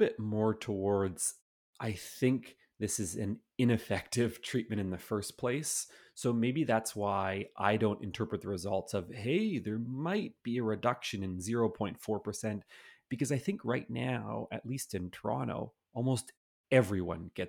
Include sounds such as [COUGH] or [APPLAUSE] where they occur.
bit more towards I think this is an ineffective [LAUGHS] treatment in the first place. So maybe that's why I don't interpret the results of, hey, there might be a reduction in 0.4%, because I think right now, at least in Toronto, almost everyone gets